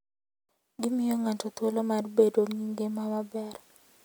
Gimiyo ng'ato thuolo mar bedo gi ngima maber.